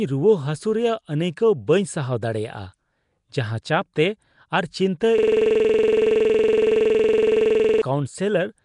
ᱨᱩᱣᱟᱹᱼᱦᱟᱹᱥᱩ ᱨᱮᱭᱟᱜ ᱟᱹᱱᱟᱹᱭᱠᱟᱣ ᱵᱟᱹᱧ ᱥᱟᱦᱟᱣ ᱫᱟᱲᱮᱭᱟᱜᱼᱟ ᱡᱟᱦᱟᱸ ᱪᱟᱯᱛᱮ ᱟᱨ ᱪᱤᱱᱛᱟᱹ ᱠᱟᱣᱩᱱᱥᱼᱥᱮᱞᱚᱨ